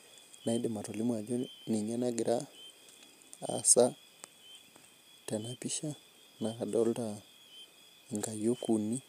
enaidim atolimu ajo ninye nagira aasa tenepisha na kadolta nkayiok uni